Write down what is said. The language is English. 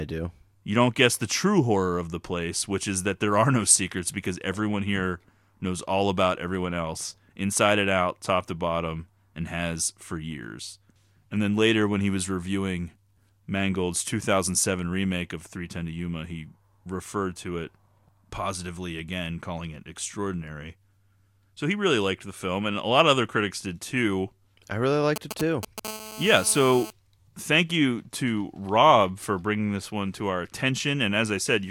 do. You don't guess the true horror of the place, which is that there are no secrets because everyone here knows all about everyone else, inside and out, top to bottom and has for years. And then later, when he was reviewing Mangold's 2007 remake of 310 to Yuma, he referred to it positively again, calling it extraordinary. So he really liked the film, and a lot of other critics did too. I really liked it too. Yeah, so thank you to Rob for bringing this one to our attention. And as I said, you